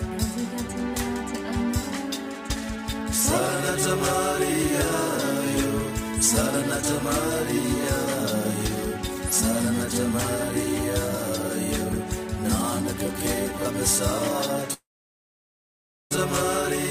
Saranata Maria yo Saranata Maria yo Saranata Maria sate Maria